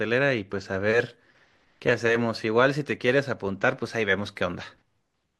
cartelera y pues a ver qué hacemos. Igual si te quieres apuntar, pues ahí vemos qué onda.